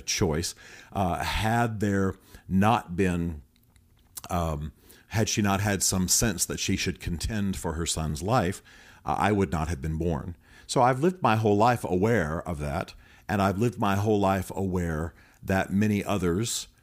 choice, uh, had there not been um, had she not had some sense that she should contend for her son's life, uh, I would not have been born. So I've lived my whole life aware of that, and I've lived my whole life aware that many others